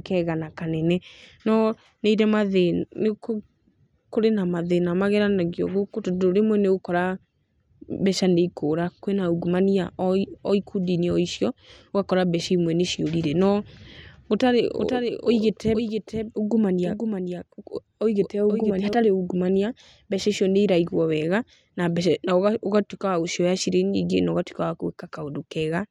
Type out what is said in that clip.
kega na kanene, no nĩirĩ mathĩna, nikũ, kũrĩ na mathĩna, mageranagio gũkũ tondũ rimwe nĩũgũkora, mbeca nĩikũra, kwĩna ungumania oi, oi kundinĩ oicio ũgakora mbeca imwe nĩciũrire, no ũtarĩ ũndũ, wigĩte ungumania, wigĩte ungumania, gũtarĩ ungumania, mbeca icio nĩiraigũo wega, na ũga, ũgatuĩka wagũcioya cirĩ nyingĩ na ũgatuĩka wa gũĩka kaũndũ kega,